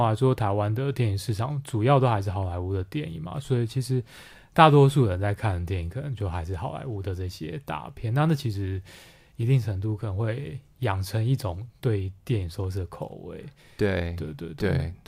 来说，台湾的电影市场主要都还是好莱坞的电影嘛，所以其实大多数人在看的电影可能就还是好莱坞的这些大片。那那其实一定程度可能会养成一种对电影说是口味。对对对对